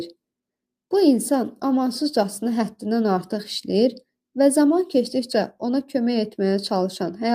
Bu insan amansızcasına həddindən artıq işləyir və zaman keçdikcə ona kömək etməyə çalışan